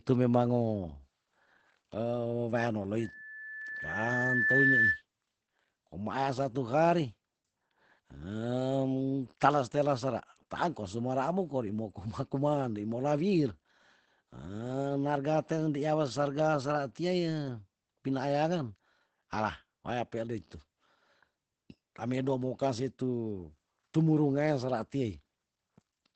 situ memango weweano loit kaan tou nyei omeaaya satu hari tales tela sera taan ko sumera amo kori mokuma kuman ndei mola wir narga ten di awa sarga sera tie pina eyangen alah waya pile itu tamedo moka situ tumuru ngea sera tiei